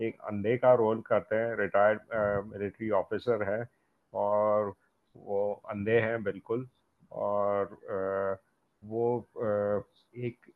एक अंधे का रोल करते हैं रिटायर्ड मिलिट्री ऑफिसर है और वो अंधे हैं बिल्कुल और uh, वो uh, एक